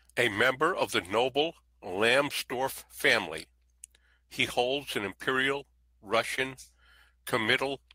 A member of the noble Lambsdorff family, he holds an Imperial Russian comital